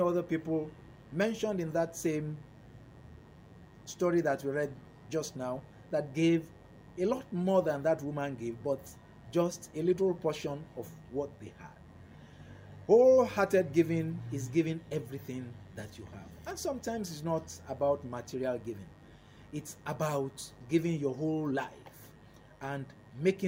other people mentioned in that same story that we read just now that gave a lot more than that woman gave, but just a little portion of what they had. Wholehearted giving is giving everything that you have. And sometimes it's not about material giving, it's about giving your whole life and making